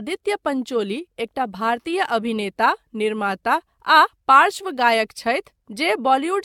आदित्य पंचोली एकटा भारतीय अभिनेता, निर्माता आ पार्श्व गायक छथि जे बॉलीवुड